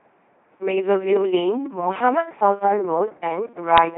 Rivervale Lane Mohamed Sultan Road and Rider's